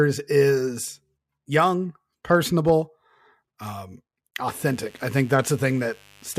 is young, personable, um, authentic. I think that's the thing that